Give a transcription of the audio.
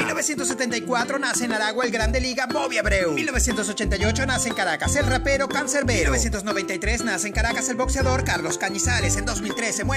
En 1974 nace en Aragua el grande liga Bobby Abreu. En 1988 nace en Caracas el rapero Cancerbero. En 1993 nace en Caracas el boxeador Carlos Cañizales. En 2013 muere